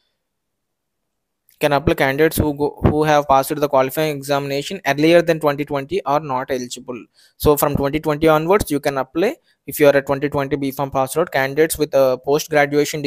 can apply. Candidates who go, who have passed the qualifying examination earlier than 2020 are not eligible. So from 2020 onwards, you can apply if you are a 2020 B.Pharm pass candidates with a post graduation